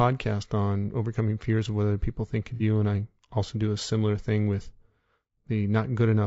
podcast on overcoming fears of what other people think of you, and I also do a similar thing with the Not Good Enough